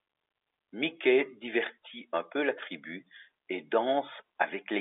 Mickey divertit un peu la tribu et danse avec les